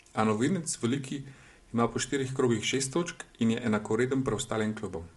A novinec v ligi ima po štirih krogih šest točk in je enakovreden preostalim klubom.